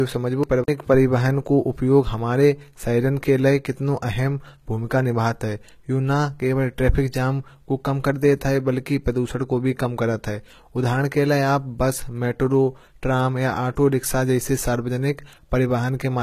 समझबू पर एक परिवहन को उपयोग। हमारे सायरन के लिए कितना अहम भूमिका निभाता है। यून न केवल ट्रैफिक जाम को कम कर देता है बल्कि प्रदूषण को भी कम करत है। उदाहरण के लिए आप बस मेट्रो ड्रम या ऑटो रिक्शा। जैसे सार्वजनिक परिवहन के